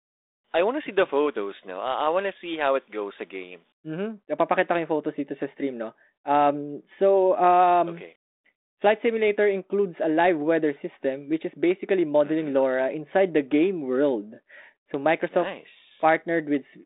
I want to see the photos now. I, I want to see how it goes A game. Mm-hmm. Papakita ko yung photos dito sa stream, no? Um, so, um, okay. Flight Simulator includes a live weather system, which is basically modeling LoRa inside the game world. So Microsoft nice. partnered with